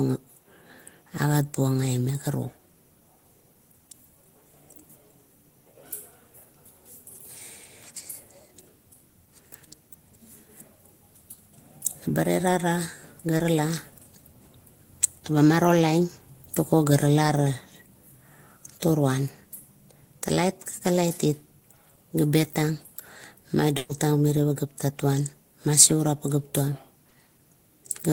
agatbuong aime karuk. Ba terara ga rala, ga marolang togaralara toruan, kakait, kakalaitit ba betang, maigong tang miro pageap tuam ga